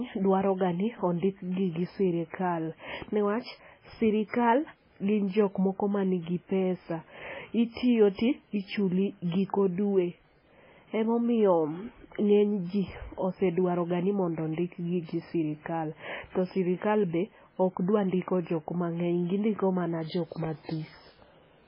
dwa ga ni ondik gi gi sirkal ne wach sirkal gin jok moko man gi pesa itiyo ti ichuli giko dwe ema omiyo ng'eny ji osedwaroga ni ondik gi gi siirkal. To sirkal be ok dwa ndiko jok mangeny gi ndiko mana jok ma this.